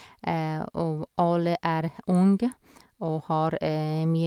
Og alle er unge og har mye